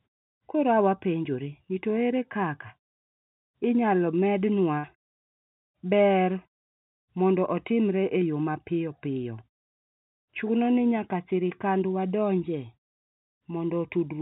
Koro e wapenjore ni ere kaka inyalo medwa ber mondo otimre e yoo ma piyo piyo. Chuno ni nyaka sirkandwa donje mondo tudruok